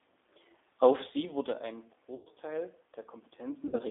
Auf sie wurde ein Großteil der Kompetenzen der